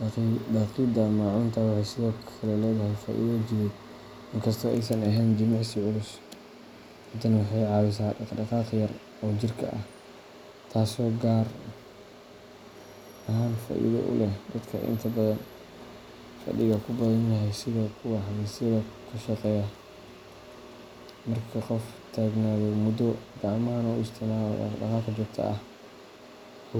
dhaqidda maacuunta waxay sidoo kale leedahay faa’iido jidheed, inkastoo aysan ahayn jimicsi culus, haddana waxay caawisaa dhaqdhaqaaq yar oo jirka ah, taasoo gaar ahaan faa’iido u leh dadka inta badan fadhiga ku badan yahay sida kuwa xafiisyada ka shaqeeya. Marka qofku taagnaado muddo, gacmahana u isticmaalo dhaq-dhaqaaq joogto ah, wuxuu